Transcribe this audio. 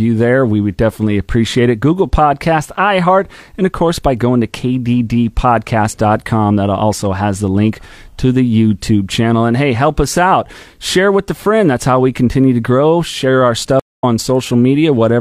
there. We would definitely appreciate it. Google Podcast, iHeart, and of course, by going to kddpodcast.com. That also has the link to the YouTube channel. And hey, help us out. Share with a friend. That's how we continue to grow. Share our stuff on social media, whatever